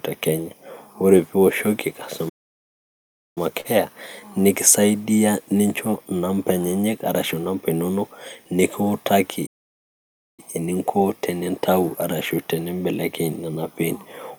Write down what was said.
tekenya. Ore pee ioshoki Customer Care, nekisaidia nicho inamba inonok nekiutaki eninko tenintau arashu nimbelekeny ina PIN.